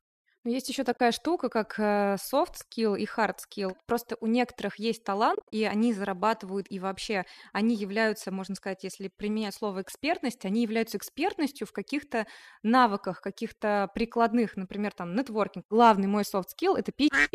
есть еще такая штука, как э, soft skill и hard skill. Просто у некоторых есть талант, и они зарабатывают, и вообще они являются, можно сказать, если применять слово экспертность, они являются экспертностью в каких-то навыках, каких-то прикладных, например, там, нетворкинг. Главный мой soft skill — это пи***ть